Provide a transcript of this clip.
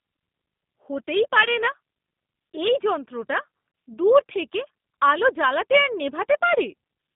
হতেই পারে না! এই যন্ত্রটা দূর থেকে আলো জ্বালাতে আর নেভাতে পারে?